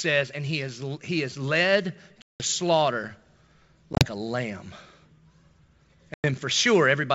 says and he is he is led slaughter like a lamb and then for sure everybody